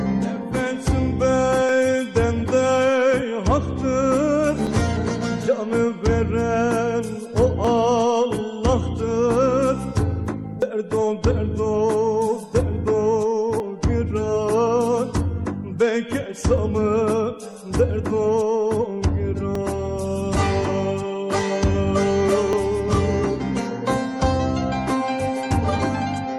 derdo derdo derdo giran Beke samı derdo